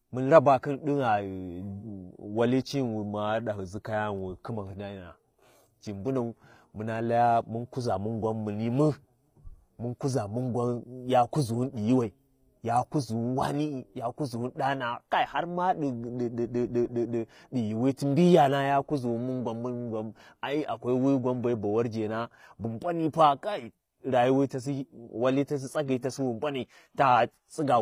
kci ɗi tighiwi to ghingin wi kwa wi kwa, wa- wa khin kurɗunu, ghani wa khin kurɗina, wu ndaka ga kuʒa Piyatina, wu ndaka ƙuna tana’a, wu ndaka ƙina te’e, wa P’iyuwi wa ndaka Lthau, wa Lthu ai, ɗin ghi wu Lthwi, wi Sina dai wa khin jana, jani gma a ndaka khiya ʒhawi wa kuʒa P’aɗin ɗi tighiwi, harma wa khiya wuyani wa cati Vyawi wa ɗa gyishi sabo miya, wa kuʒa daɗi